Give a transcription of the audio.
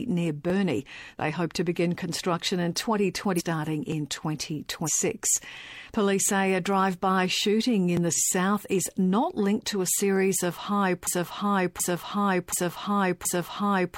near Burnie. They hope to begin construction in 2024 starting in 2026. Police say a drive by shooting in the South is not linked to a series of high